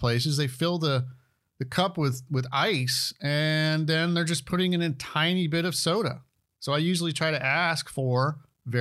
places. They fill the the cup with with ice, and then they're just putting in a tiny bit of soda. So I usually try to ask for very